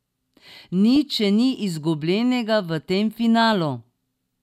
Nič še ni izgubljenega v tem finalu.